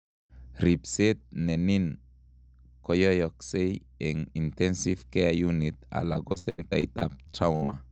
Ribseet nenin koyoyokse eng intensve care unit alako centait ab trauma